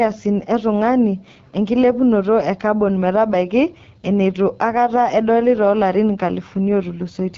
kiasin e tungani enkilepunoto e kabon metabaiki eneitu akata edoli toolarin nkalifuni ootulusoitie.